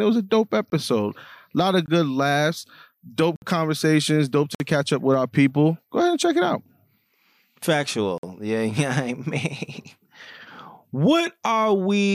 it was a dope episode. A lot of good laughs, dope conversations, dope to catch up with our people. Go ahead and check it out. Factual. Yeah, yeah, I mean. What are we